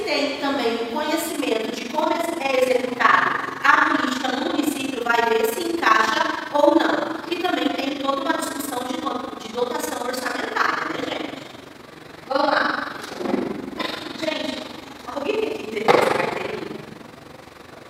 têm também o conhecimento de como é executado a política no município vai ver se encaixa ou não. E também tem toda uma discussão de, de dotação orçamentária, né, gente?